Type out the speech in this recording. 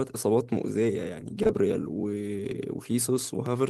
اصابات مؤذية يعني جابريال و... وخيسوس وهافرتز